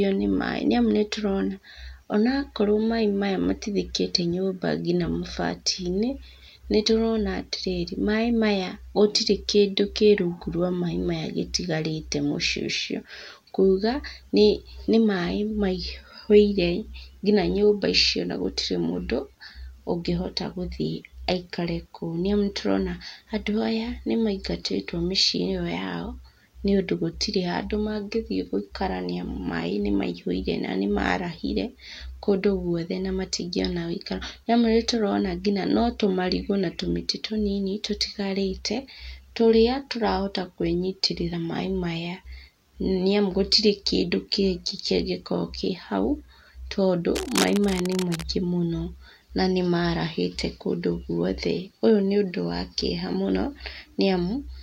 nĩ maaĩ. Nĩ amu nĩ tũrona o na okorwo maaĩ maya matithikĩte nyũmba nginya mabati-inĩ, nĩ tũrona atĩ rĩrĩ, maaĩ maya, gũtirĩ kĩndũ kĩ rungu rwa maaĩ maya gĩtigarĩte mũciĩ ũcio. Kuuga, nĩ nĩ maaĩ maihũire nginya nyũmba icio na gũtirĩ mũndũ ũngĩhota gũthiĩ aikare kũu. Nĩ amu nĩ tũrona andũ aya nĩ maingatĩtwo mĩciĩ-inĩ ĩyo yao nĩũndũ gũtirĩ andũ mangĩ thiĩ gũikara nĩ amu maaĩ nĩ maihũire na nĩ maarahire kũndũ gũothe na matingĩona wũikaro. Nĩ amu nĩ tũrona nginya no tũmarigũ na tũmĩtĩ tũnini tũtigarĩte tũrĩa tũrahota kwĩnyitĩrĩra maaĩ maya. Nĩ amu gũtirĩ kĩndũ kĩngĩ kĩngĩkorwo kĩ hau tondũ maaĩ maya nĩ maingĩ mũno na nĩ maarahĩte kũndũ guothe. Ũyũ nĩ ũndũ wa kĩeha mũno nĩ amu